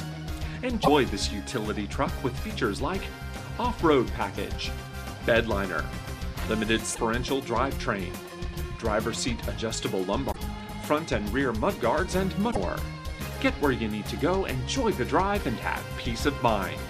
Enjoy this utility truck with features like off-road package, bedliner, limited slip differential drivetrain, driver seat adjustable lumbar front and rear mud guards, and much more. Get where you need to go, enjoy the drive, and have peace of mind